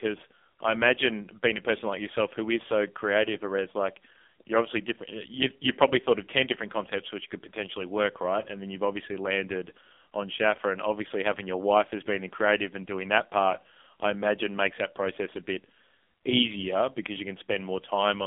Because I imagine being a person like yourself who is so creative, Erez, like – you're obviously different. You, you probably thought of 10 different concepts which could potentially work, right? And then you've obviously landed on Shaffer, and obviously having your wife has been the creative and doing that part, I imagine makes that process a bit easier because you can spend more time on